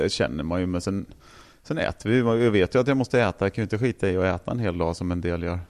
det känner man ju. Men sen, sen äter vi. Jag vet ju att jag måste äta. Jag kan ju inte skita i att äta en hel dag som en del gör.